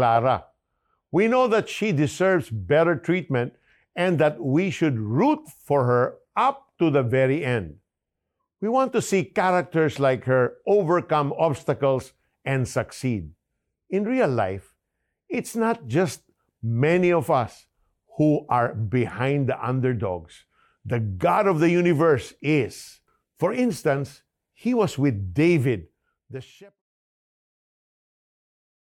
Clara. We know that she deserves better treatment and that we should root for her up to the very end. We want to see characters like her overcome obstacles and succeed. In real life, it's not just many of us who are behind the underdogs. The God of the universe is. For instance, he was with David, the shepherd boy, who faced the giant